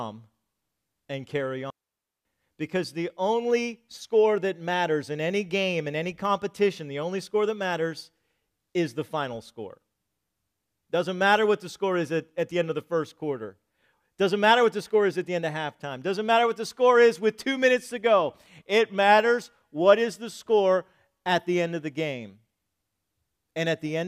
calm and carry Because the only score that matters in any game, in any competition, the only score that matters is the final score. Doesn't matter what the score is at, at the end of the first quarter. Doesn't matter what the score is at the end of halftime. Doesn't matter what the score is with two minutes to go. It matters what is the score at the end of the game. And at the end